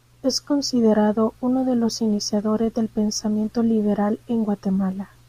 Es considerado uno de los iniciadores del pensamiento liberal en Guatemala.